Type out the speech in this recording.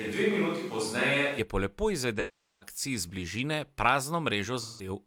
dve minuti pozneje je po lepo izvedeni akciji iz bližine prazno mrežo zadel